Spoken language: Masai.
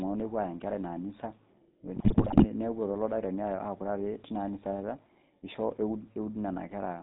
newuo ayaa inkera ina anisa newuo lelo dakitarini aaku taata tina anisa taata eisho eud nena kera